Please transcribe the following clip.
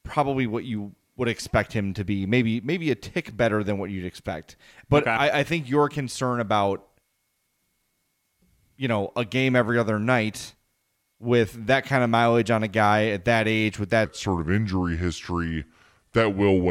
probably what you would expect him to be maybe maybe a tick better than what you'd expect. But okay. I, I think your concern about you know a game every other night with that kind of mileage on a guy at that age with that sort of injury history that will